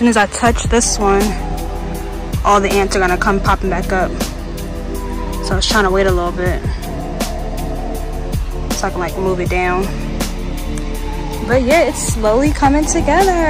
soon as I touch this one, all the ants are gonna come popping back up. So I was trying to wait a little bit so I can like move it down. But yeah, it's slowly coming together.